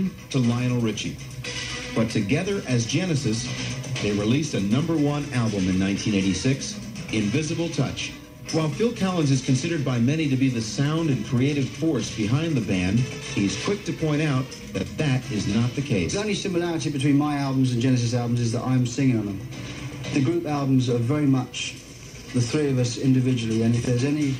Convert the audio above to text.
to Lionel Richie. But together as Genesis, they released a number one album in 1986, Invisible Touch. While Phil Collins is considered by many to be the sound and creative force behind the band, he's quick to point out that that is not the case. The only similarity between my albums and Genesis albums is that I'm singing on them. The group albums are very much the three of us individually, and if there's any